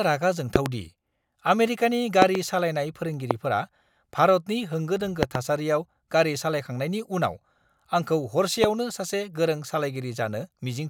रागा जोंथाव दि आमेरिकानि गारि सालायनाय फोरोंगिरिफोरा भारतनि होंगो-दोंगो थासारियाव गारि सालायखांनायनि उनाव आंखौ हरसेआवनो सासे गोरों सालायगिरि जानो मिजिं